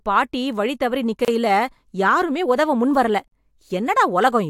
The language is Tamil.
பாட்டி வழி தவறி நிக்கயில யாருமே உதவ முன் வரல, என்னடா உலகம்